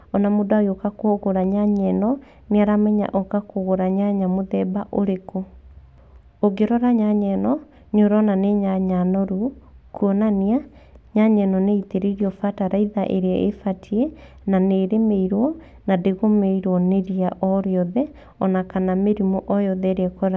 ona mũndũ agĩũka kũgũra nyanya ĩno, nĩ aramenya oka kũgũra nyanya mũthemba ũrĩkũ. Ũngĩrora nyanya ĩno nĩ ũrona nĩ nyanya noru, kwonania nyanya ĩno nĩ ĩitĩrĩirio bataraitha ĩrĩa ĩbatiĩ na nĩ ĩrĩmĩirwo na ndĩgũmĩirwo nĩ ria o rĩothe, ona kana mĩrimũ o yothe ĩrĩa